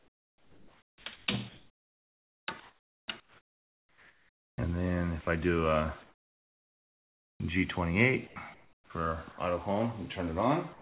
and then if I do a uh, G28 for auto home and turn it on